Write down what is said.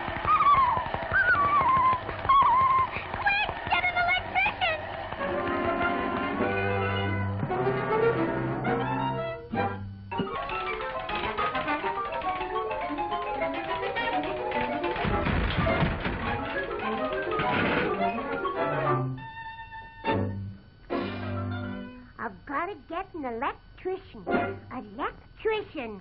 I've got to get an electrician. Electrician.